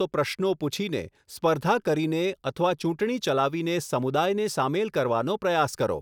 તો પ્રશ્નો પૂછીને, સ્પર્ધા કરીને અથવા ચૂંટણી ચલાવીને સમુદાયને સામેલ કરવાનો પ્રયાસ કરો.